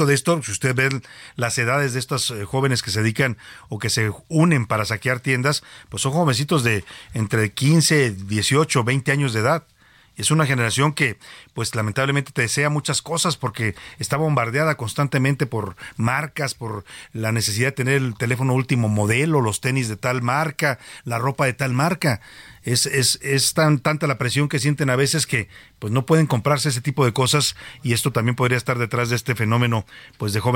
de esto, si usted ve las edades de estos eh, jóvenes que se dedican o que se unen para saquear tiendas, pues son jovencitos de entre 15, 18, 20 años de edad es una generación que, pues lamentablemente, te desea muchas cosas porque está bombardeada constantemente por marcas, por la necesidad de tener el teléfono último modelo, los tenis de tal marca, la ropa de tal marca es, es, es tan, tanta la presión que sienten a veces que pues no pueden comprarse ese tipo de cosas y esto también podría estar detrás de este fenómeno pues de jóvenes